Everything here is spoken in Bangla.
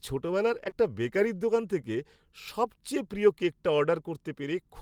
ছোটোবেলার একটা বেকারির দোকান থেকে সবচেয়ে প্রিয় কেকটা অর্ডার করতে পেরে